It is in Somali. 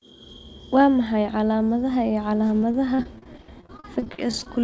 Waa maxay calaamadaha iyo calaamadaha